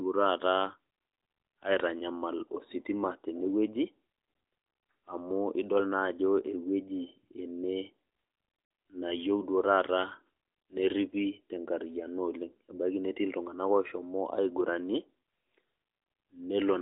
duo taata aitanyamal ositima tenewueji, amu idol naa ajo ewueji ene nayieu duo taata nerripi tenkarriyiano oleng. Ebaiki netii iltung'anak oshomo aiguranie, nelo